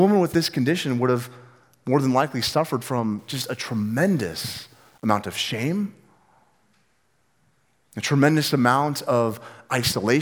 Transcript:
woman with this condition would have more than likely suffered from just a tremendous amount of shame, a tremendous amount of isolation,